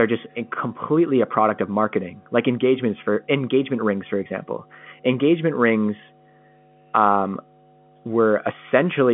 are just eh, completely a product of marketing, like engagements for engagement rings, for example. Engagement rings um, were essentially